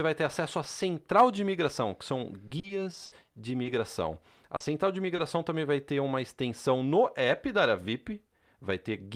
vai ter acesso à central de imigração, que são guias de imigração. A central de imigração também vai ter uma extensão no app da Aravip. VIP, vai ter